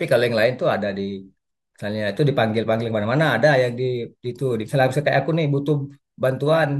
kalau yang lain tuh ada di misalnya itu dipanggil-panggil mana-mana ada yang di di itu di misalnya, misalnya kayak aku nih butuh bantuan,